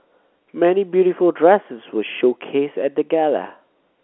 many beautiful dresses were showcased at the gala